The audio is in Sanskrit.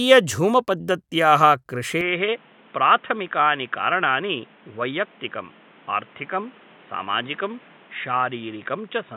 चक्रीयझूमपद्धत्याः कृषेः प्राथमिकानि कारणानि वैयक्त्तिकम्, आर्थिकं, सामाजिकं, शारीरिकं च